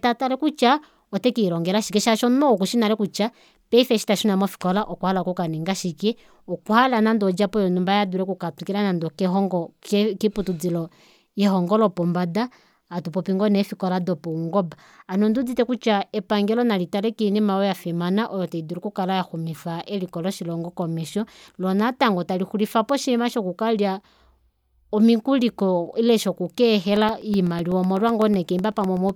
ndeetatale kutya otekiilongela shike shaashi omunhu oo okushinale kutya paife eshi tashuna mofikola okwa hala okukaninga shike okwahala nande ondjapo yonhumba yee adule oku katwikila kelongo okiiputudilo yelongo lopombada hatu popi ngoo nee efikola dopaungoba hano ondiiudite kutya epangelo nali tale koinima aayo yafimana oyo taidulu oku kala yaxumifa eliko loshilongo komesho loo natango talixulifapo oshiima shoku kalya omikuli ko ile shoku keehela oimaliwa omolwa ngoo nee kaimba pamwe